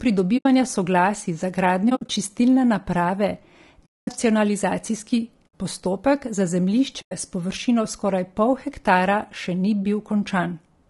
pridobivanja soglasij za gradnjo čistilne naprave denacionalizacijski postopek za zemljišče s površino skoraj pol hektara še ni bil končan.